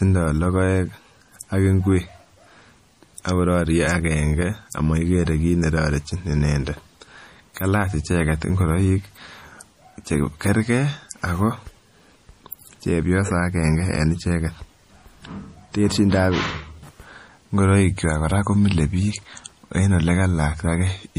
netindoi lokoek ak ingwek ak kororie agenge amokikere kit nerorechi inendet, kalach icheket ingiroik chekergee ako chepyosok agenge en icheket. Terchindap ingoroik kwak Koraa komile bik en ole kalakta gee